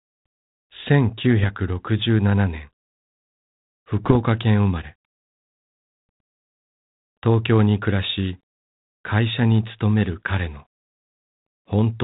1967年福岡県生まれ東京に暮らし会社に勤める彼の本